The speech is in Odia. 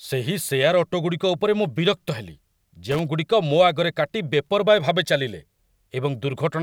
ସେହି ସେୟାର ଅଟୋ ଗୁଡ଼ିକ ଉପରେ ମୁଁ ବିରକ୍ତ ହେଲି ଯେଉଁଗୁଡ଼ିକ ମୋ ଆଗରେ କାଟି ବେପର୍ବାୟ ଭାବେ ଚାଲିଲେ, ଏବଂ ଦୁର୍ଘଟଣା